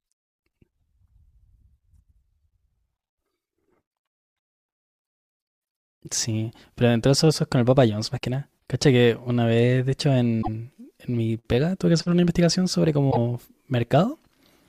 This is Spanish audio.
Sí, pero entre eso, eso es con el Papa John's más que nada. Cacha que una vez, de hecho, en, en mi pega tuve que hacer una investigación sobre como mercado